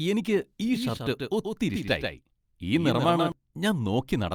എനിക്ക് ഈ ഷർട്ട് ഒത്തിരി ഇഷ്ടായി. ഈ നിറമാണ് ഞാൻ നോക്കിനടന്നേ.